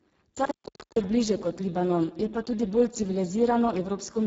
bliže kot Libanon, je pa tudi bolj civilizirano, evropsko